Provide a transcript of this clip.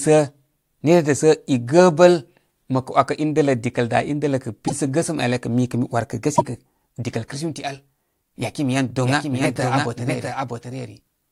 niisə nétətə sə i gəbəl məkə wakə in dələ dikəl da in dələ kə pil sə gəsəm al ya kə pil sə gəsəm al yakə mikə mi war kə gəsimi kə dikəl kristimiti al. Yakimi yan doŋa nə nétə aa bətə ryə ari.